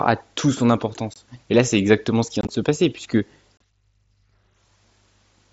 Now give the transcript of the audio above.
a tout son importance. Et là, c'est exactement ce qui vient de se passer, puisque...